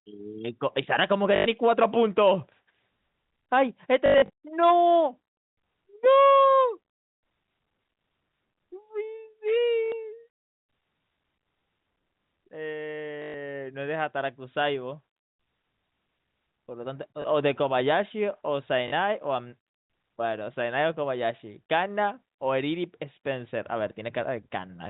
Co- ¿Y Sara, como que tenéis cuatro puntos? ¡Ay! ¡Este de! ¡No! ¡No! ¡No! ¡Sí! Eh, no es de Hatarakuzai, vos. Por lo tanto, o, o de Kobayashi, o Sainai, o... Am- Bueno, Sainai o Kobayashi. Kanna o Eriri Spencer. A ver, tiene cara de Kanna.